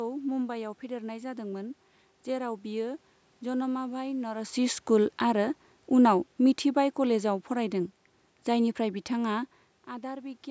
मुम्बाइयाव फेदेरनाय जादोंमोन, जेराव बियो जमनाबाई नरसी स्कुल आरो उनाव मीठीबाई कलेजआव फरायदों, जायनिफ्राय बिथांआ आदार बिगियान